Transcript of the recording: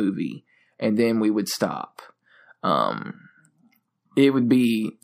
movie, and then we would stop. Um, it would be,